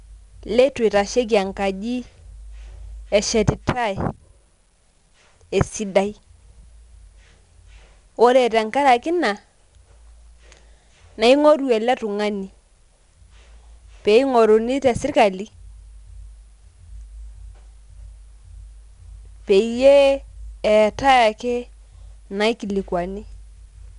leitu eitasheki enkaji eshetitae esidai. Ore tenkaraki ina, na ing'oru ele tung'ani. Pe ing'oruni tesirkali, peyie eetae ake inaikilikwani.